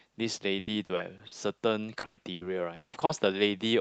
this lady to have certain criteria right of course the lady